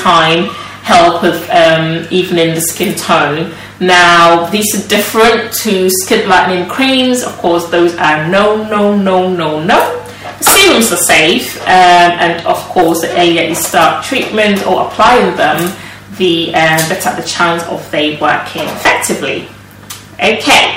time, help with um, evening the skin tone. Now, these are different to skin lightening creams. Of course, those are no, no, no, no, no serums are safe um, and of course the earlier you start treatment or applying them the uh, better the chance of they working effectively. Okay,